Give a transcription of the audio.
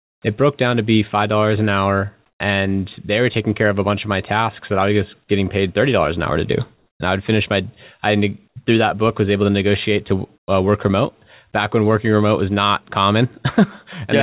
It broke down to be five dollars an hour and they were taking care of a bunch of my tasks that I was just getting paid thirty dollars an hour to do. And I would finish my I through that book was able to negotiate to uh, work remote back when working remote was not common, and yeah,